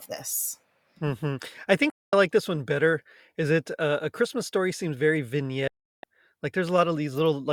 this. Mm-hmm. I think like this one better is it uh, a Christmas story seems very vignette Like there's a lot of these little like